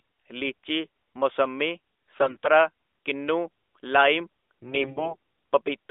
ਲੀਚੀ, ਮੌਸੱਮੀ, ਸੰਤਰਾ, ਕਿਨੂੰ, ਲਾਈਮ, ਨਿੰਬੂ, ਪਪੀਤਾ,